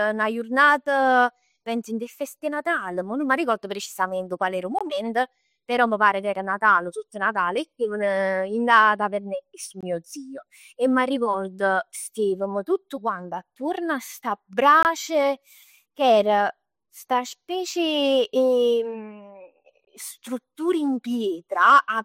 'na jurnat dint 'e fest 'e Natal, mo nun m'arricord precisamente quale era 'o mument, però mi pare che era Natale, sotto Natale e stevem dint 'a tavernett 'e stu mio zio e m'arricordo, stevm tutt quant attuorn 'a sta brace che era sta specie 'e struttur in pietra,